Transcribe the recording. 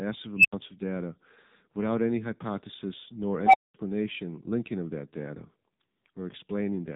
massive amounts of data without any hypothesis nor explanation linking of that data or explaining that